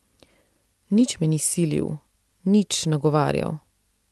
Nič me ni silil, nič nagovarjal.